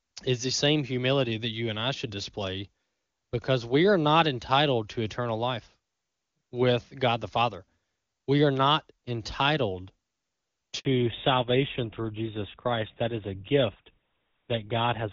is the same humility that you and I should display because we are not entitled to eternal life with God the Father. We are not entitled to salvation through Jesus Christ. That is a gift that God has